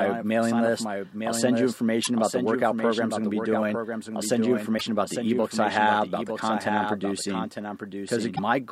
sign up, sign up for my mailing list. I'll send you information about the workout programs I'm going to be doing. I'll send you information about the ebooks I have, about the content I'm producing. Because again, my